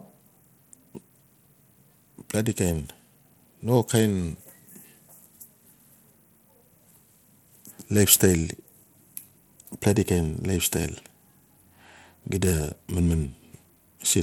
pladi kain, no kain life stail, pladi kain life stail xida manman siin.